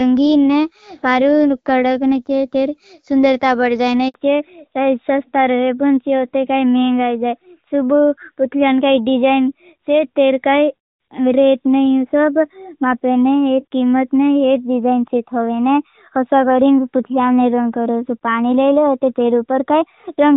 रंगीन ने भारू कड़कने चे तेर सुन्दर्ता बढ़ जाए। ने चे सस्ता रहे पुन चे अते काई महें गाई जाए। शुबू पुत्लियान काई डिजाइन चे। तेर काई रट ने यूसब मापे ने एक कीमत ने एक डिजाइन चे थोगे ने हसा करें। पुत्लियान ने रंग करें।